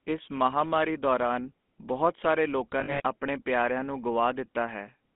ਇਸ ਮਹਾਂਮਾਰੀ ਦੌਰਾਨ ਬਹੁਤ ਸਾਰੇ ਲੋਕਾਂ ਨੇ ਆਪਣੇ ਪਿਆਰਿਆ ਨੂੰ ਗੁਆ ਦਿੱਤਾ ਹੈ।